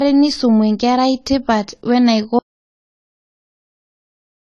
nisumu enkera tipat wenaiko